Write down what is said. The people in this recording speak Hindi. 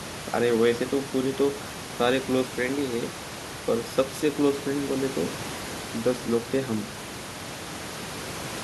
अरे वैसे तो पूरे तो सारे क्लोज फ्रेंड ही है पर सबसे क्लोज फ्रेंड बोले तो दस लोग थे हम